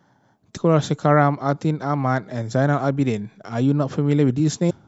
T Kulasekaram Atin Amat and Zainal Abidin are you not familiar with these